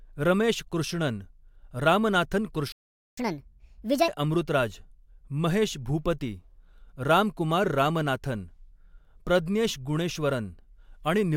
रमेश कृष्णन, रामनाथन कृष्णन, विजय अमृतराज, महेश भूपती, रामकुमार रामनाथन, प्रज्ञेश गुणेश्वरन आणि